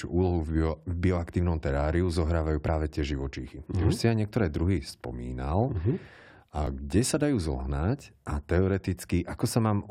úlohu v, bio, v bioaktívnom teráriu zohrávajú práve tie živočichy. Mm. už si aj niektoré druhy spomínal. Mm-hmm. A kde sa dajú zohnať a teoreticky, ako sa mám